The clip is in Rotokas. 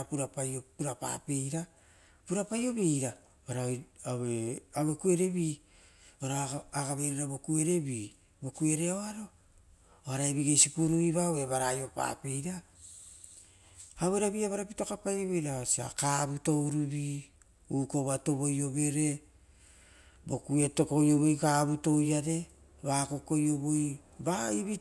purapa peira, purapaiovera vara au kuerovi aue agavairara vokueroavo, oaraia vigei tarai pieiva vara aiopa peira, aueroviia vara pitoka paiovera oisio osia kavu tourovi ukova tovoiovere, vokue tokoiovoi kavu touiare, va kokoiavoi, va